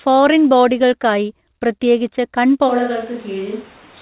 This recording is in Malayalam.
ഫോറിൻ ബോഡികൾക്കായി, പ്രത്യേകിച്ച് കൺപോളകൾക്ക് കീഴിൽ,